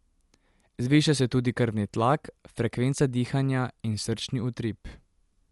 Zviša se tudi krvni tlak, frekvenca dihanja in srčni utrip.